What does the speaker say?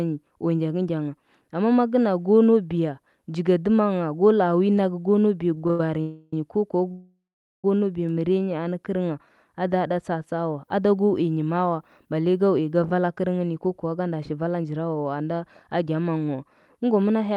o ngyakɚngya ngha amma ma gɚ na go nau biya jigadɚmangha go laa winaga go nau biya gwaari, ko kuwa go nau biya mɚrenyi nɚ kɚrngha ada ɗa tsaa tsaa wa ada go uyanyi maa wa balle ga vala kɚrɚng ni ko kuwa kanda shil vala njirowawaa nda a gyang wa.ɚngwa mɚna hyaaɗi